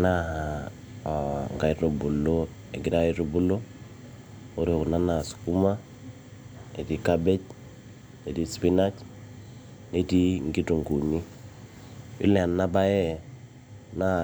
naa inkaitubulu egiray aitubulu ore kuna naa skuma, etii cabbage, etii spinach etii inkitunguuni yiolo ena baye naa